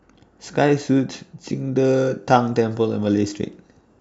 Sky Suites Qing De Tang Temple and Malay Street